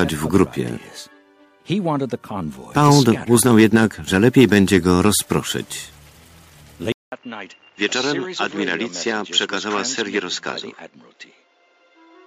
w grupie. Pound uznał jednak, że lepiej będzie go rozproszyć. Wieczorem admiralicja przekazała serię rozkazów.